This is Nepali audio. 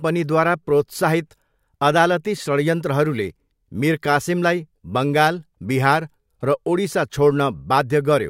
कम्पनीद्वारा प्रोत्साहित अदालती षड्यन्त्रहरूले मिर कासिमलाई बङ्गाल, बिहार र ओडिसा छोड्न बाध्य गऱ्यो।